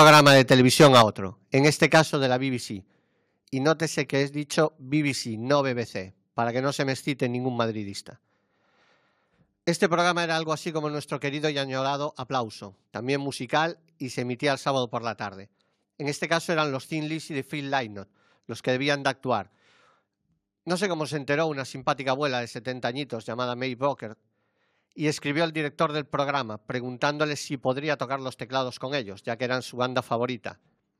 programa de televisión a otro, en este caso de la BBC. Y nótese que es dicho BBC, no BBC, para que no se me excite ningún madridista. Este programa era algo así como nuestro querido y añorado aplauso, también musical y se emitía el sábado por la tarde. En este caso eran los Thin y de Phil Lynott los que debían de actuar, no sé cómo se enteró una simpática abuela de 70 añitos llamada May Broker y escribió al director del programa preguntándole si podría tocar los teclados con ellos, ya que eran su banda favorita.